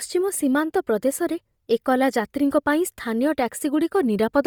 ସୀମାନ୍ତ ପ୍ରଦେଶରେ ଏକଲା ଯାତ୍ରୀଙ୍କ ପାଇଁ ସ୍ଥାନୀୟ ଟ୍ୟାକ୍ସିଗୁଡ଼ିକ ନିରାପଦ